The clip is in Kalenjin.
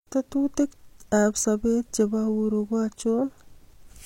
tetutik ab sobeet chepo uhuru ko achon